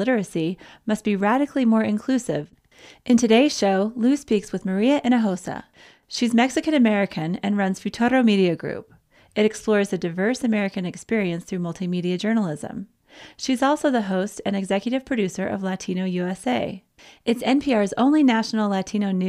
literacy must be radically more inclusive. In today's show, Liu speaks with Maria Hinojosa. She's Mexican American and runs Futuro Media Group. It explores the diverse American experience through multimedia journalism. She's also the host and executive producer of Latino USA. It's NPR's only national Latino